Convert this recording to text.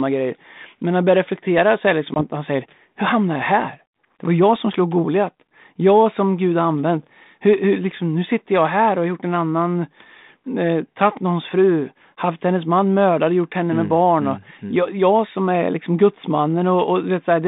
grejer. Men när jag börjar reflektera så är det liksom att han säger, hur hamnade jag här? Det var jag som slog Goliat. Jag som Gud har använt. Hur, hur, liksom, nu sitter jag här och har gjort en annan eh, tagit någons fru, haft hennes man mördad, gjort henne med mm, barn. Och mm, mm, jag, jag, som är liksom gudsmannen och, och vet, så här, det